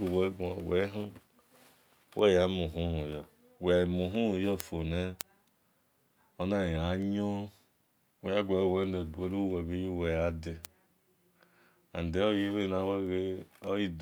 guwe guan uwihon uwiya mu-uhu mayo uwe gha muhumu yo fo nie on ghi gha yon uwe gha gualor nu we lebue eruwe bhi-iyuwe ghade oye bhe ne we gha oghi